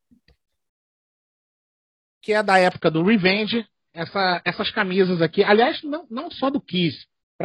Que é da época do Revenge, essa, essas camisas aqui. Aliás, não, não só do Kiss. Para